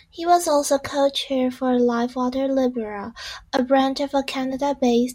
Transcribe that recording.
He was also co-chair of Lifewater Liberia, a branch of a Canada-based